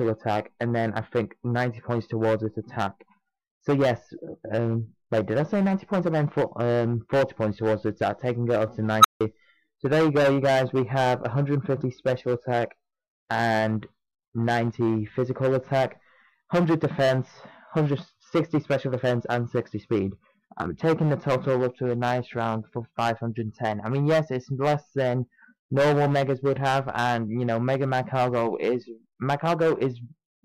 attack, and then I think 90 points towards its attack. So yes, um, Wait, did I say 90 points? I meant for, um, 40 points towards the attack, taking it up to 90. So there you go, you guys. We have 150 special attack and 90 physical attack, 100 defense, 160 special defense, and 60 speed. I'm taking the total up to a nice round for 510. I mean, yes, it's less than normal Megas would have, and, you know, Mega Magcargo is... Magcargo is